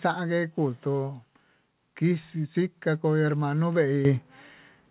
ñixanke kutuu kixii xika kuu hermano veí